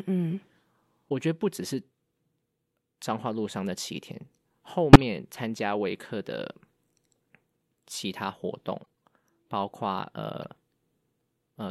嗯嗯。我觉得不只是彰化路上的七天，后面参加维客的其他活动，包括呃呃